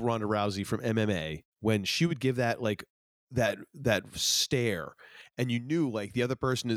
Ronda Rousey from MMA, when she would give that like that that stare and you knew like the other person